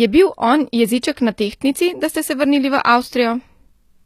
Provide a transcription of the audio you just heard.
bil on jeziček na tehtnici, da ste se vrnili v Avstrijo?